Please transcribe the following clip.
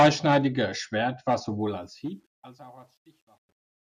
zweischneidige Schwert war sowohl als Hieb- als auch als Stichwaffe zu benutzen.